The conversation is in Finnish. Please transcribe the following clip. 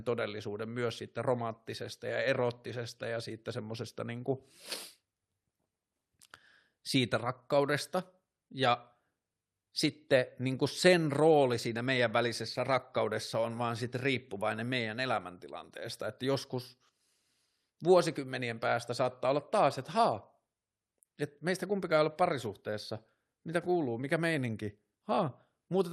todellisuuden myös siitä romanttisesta ja erottisesta ja siitä semmoisesta niin siitä rakkaudesta. Ja sitten niin kuin sen rooli siinä meidän välisessä rakkaudessa on vaan sitten riippuvainen meidän elämäntilanteesta, että joskus – vuosikymmenien päästä saattaa olla taas, että haa, että meistä kumpikaan ei ole parisuhteessa, mitä kuuluu, mikä meininki, haa, muutetaanko